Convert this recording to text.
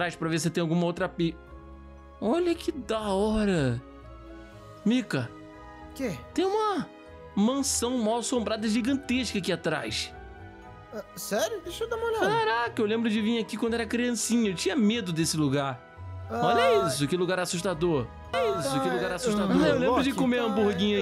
pra ver se tem alguma outra pi... Olha que da hora. Mika. Que? Tem uma mansão mal assombrada gigantesca aqui atrás. Ah, sério? Deixa eu dar uma olhada. Caraca, eu lembro de vir aqui quando era criancinha. Eu tinha medo desse lugar. Ah, Olha isso, que lugar assustador. Tá, uh, ah, eu lembro Loki. de comer hamburguinho